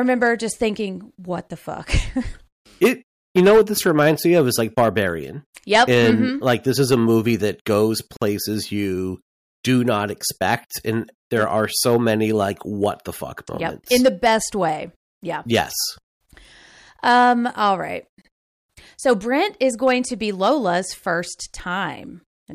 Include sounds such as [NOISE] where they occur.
remember just thinking, what the fuck? [LAUGHS] it you know what this reminds me of is like Barbarian. Yep. And mm-hmm. like this is a movie that goes places you do not expect and there are so many like what the fuck moments. Yep. In the best way. Yeah. Yes. Um all right. So Brent is going to be Lola's first time